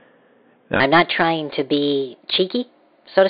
Now, I'm not trying to be cheeky, so to